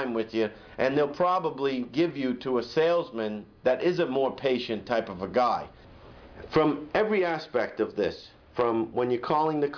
with you, and they'll probably give you to a salesman that is a more patient type of a guy. From every aspect of this, from when you're calling the